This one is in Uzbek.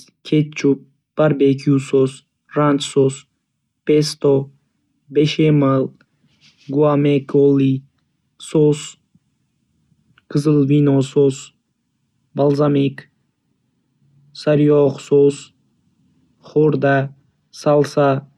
ketchup, barbekyu sos, ranch sos, pesto, beshamel, guakamole sos, qizil vino sos, balzamik, sariyog‘ sos, xo‘rda, salsa